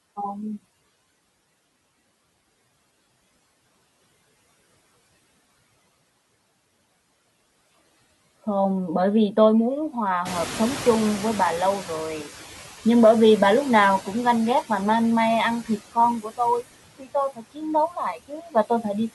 Ờ, Không, bởi vì tôi muốn hòa hợp sống chung với bà lâu rồi. Nhưng bởi vì bà lúc nào cũng ganh ghét và man may ăn thịt con của tôi, thì tôi phải chiến đấu lại chứ. Và tôi phải đi